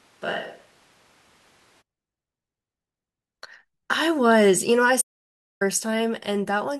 But I was, you know, I first time and that one